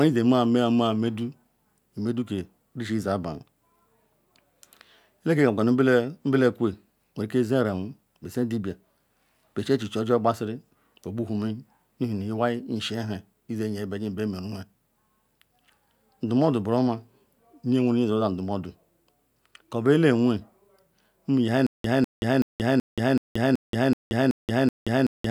owo ijime imedo ke isi yabaa. Eleke kamakoro nu beya kwem werike si ranwu si dibia be che-echiche ojor gbasiri be qbuhumeyi Ihe nu Iwai nshenhe Iyebe nye kini be meru nhe. Ndumuodu buruoma nyeweru nye yeya ndumuodu, kurbu ele-wen Ihe yanhe na ndumuodu